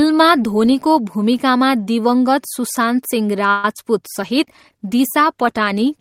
फिल्ममा धोनीको भूमिकामा दिवङ्गत सुशान्त सिंह राजपुतसहित दिशा पटानी,